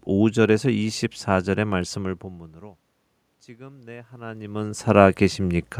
15절에서 24절의 말씀을 본문으로 지금 내 하나님은 살아 계십니까?